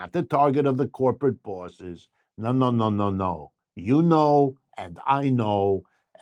not the target of the corporate bosses. No, no, no, no, no. You know, and I know,